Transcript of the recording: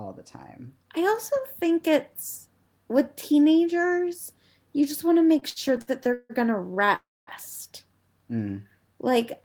all the time. I also think it's with teenagers, you just want to make sure that they're going to rest. Mm. Like,